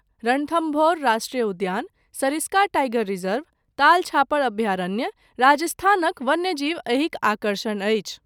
रणथम्भौर राष्ट्रीय उद्यान, Sariska tiger reserve, Tal Chhapar अभयारण्य, राजस्थानक वन्यजीव एहिक आकर्षण अछि।